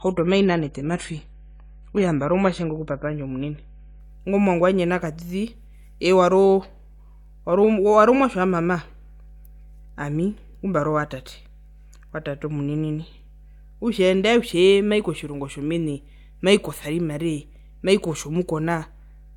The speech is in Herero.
ohauto mainana ete matwii, okutja mbari omwatje ngo ku papa wandje omunene, ingo mwangu wandje nao katiti ee wari wari omwatje wa mama ami ongumbari wa tate wa tate munene nai okutja eye nandae mai kotjirongo tjomene mai kosariemare mai kotjomukona